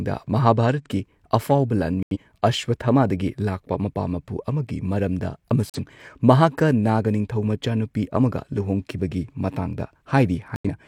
ꯃꯍꯥꯚꯥꯔꯠꯀꯤ ꯑꯐꯥꯎꯕ ꯂꯥꯟꯃꯤ ꯑꯁ꯭ꯋꯠꯊꯃꯥꯗꯒꯤ ꯂꯥꯛꯄ ꯃꯄꯥ ꯃꯄꯨ ꯑꯃꯒꯤ ꯃꯔꯝꯗ ꯑꯃꯁꯨꯡ ꯃꯍꯥꯛꯀ ꯅꯥꯒ ꯅꯤꯡꯊꯧꯃꯆꯥꯅꯨꯄꯤ ꯑꯃꯒ ꯂꯨꯍꯣꯡꯈꯤꯕꯒꯤ ꯃꯇꯥꯡꯗ ꯍꯥꯏꯔꯤ ꯍꯥꯏꯅ